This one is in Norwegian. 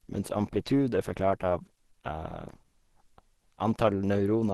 Mens amplitude er forklart av antall neuroner